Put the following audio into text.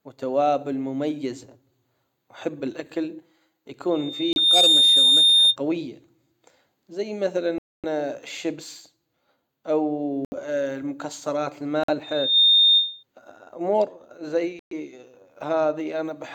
وتوابل مميزة وأحب الأكل يكون فيه قرمشة ونكهة قوية زي مثلًا الشبس أو المكسرات المالحة أمور زي هذي انا